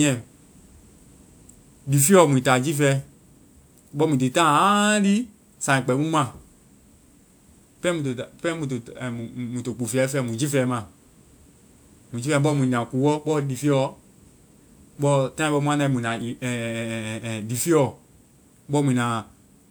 nyiie liifiɔ mui ta jiifɛ. Bɔ mui ti taana haaŋli saama ai kpɛ mu ma. Pɛŋ mui to kpufuɛ mui to jiifɛ ma. Liifiɛ bɔ mui ta kuɔbɔ liifiɛ bɔ taai bɔ mui na ɛŋ ɛŋ ɛŋ liifiɔ. Bɔ mui na